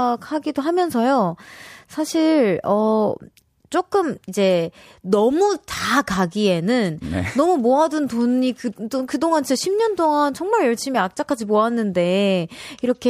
생각하기도 하면서요. 사실, 어, 조금 이제 너무 다 가기에는 네. 너무 모아둔 돈이 그, 그동안 진짜 10년 동안 정말 열심히 악자까지 모았는데 이렇게